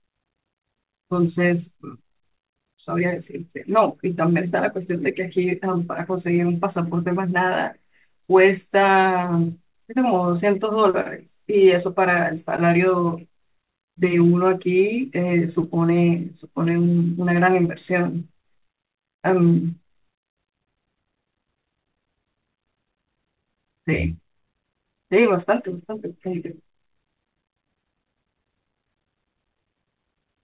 entonces... sabría decirte. No, y también está la cuestión de que aquí am, para conseguir un pasaporte más nada cuesta, cuesta como 200 dólares. Y eso para el salario de uno aquí eh, supone, supone un- una gran inversión. Am, sí, sí, bastante, bastante. bastante.